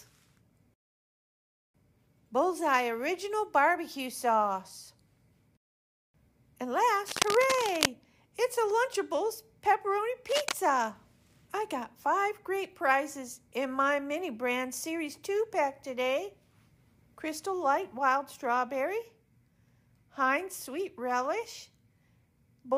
Bullseye Original Barbecue Sauce. And last, hooray! It's a Lunchables pepperoni pizza. I got five great prizes in my mini brand series two pack today. Crystal Light Wild Strawberry, Heinz sweet relish,